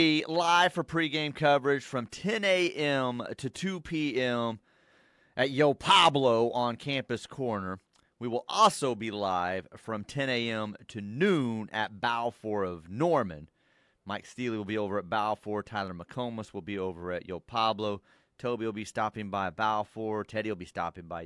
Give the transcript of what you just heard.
live for pregame coverage from 10 a.m. to 2 p.m. at Yo Pablo on Campus Corner. We will also be live from 10 a.m. to noon at Balfour of Norman. Mike Steely will be over at Balfour. Tyler McComas will be over at Yo Pablo. Toby will be stopping by Balfour. Teddy will be stopping by